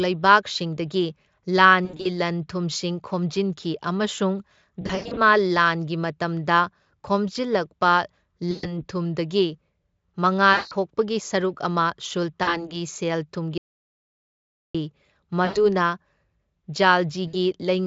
ꯂꯩꯕꯥꯛꯁꯤꯡꯗꯒꯤ ꯂꯥꯟꯒꯤ ꯂꯟ ꯊꯨꯝꯁꯤꯡ ꯈꯣꯝꯖꯤꯟꯈꯤ ꯑꯃꯁꯨꯡ ꯘꯅꯤꯃꯥ ꯂꯥꯟꯒꯤ ꯃꯇꯝꯗ ꯈꯣꯝꯖꯤꯜꯂꯛꯄ ꯊꯨꯝꯗꯒꯤ ꯃꯉꯥ ꯊꯣꯛꯄꯒꯤ ꯁꯔꯨꯛ ꯑꯃ ꯁꯨꯜꯇꯥꯟꯒꯤ ꯁꯦꯜ ꯊꯨꯝꯒꯤ ꯄꯤꯈꯤ, ꯃꯗꯨꯅ ꯈꯥꯜꯖꯤꯒꯤ